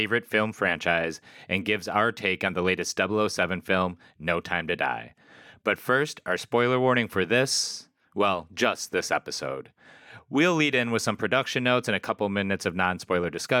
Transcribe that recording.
favorite film franchise and gives our take on the latest 007 film, No Time to Die. But first, our spoiler warning for this well, just this episode. We'll lead in with some production notes and a couple minutes of non spoiler